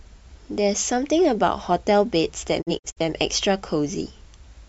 there's something about hotel beds that makes them extra cosy